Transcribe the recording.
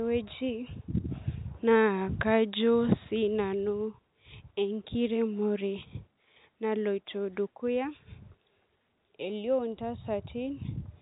tenewueji na kajo si nanu enkiremore naloito dukuya elio ntasati